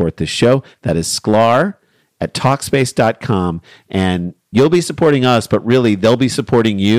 this show. That is Sklar at Talkspace.com. And you'll be supporting us, but really, they'll be supporting you.